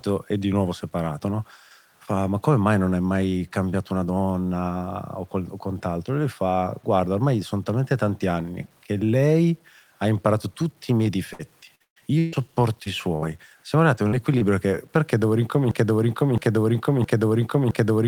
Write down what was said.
e di nuovo separato, no? Fa, ma come mai non hai mai cambiato una donna o, qual- o quant'altro? E lui fa, guarda, ormai sono talmente tanti anni che lei ha imparato tutti i miei difetti io sopporto i suoi. Siamo andati a un equilibrio che perché devo ricominciare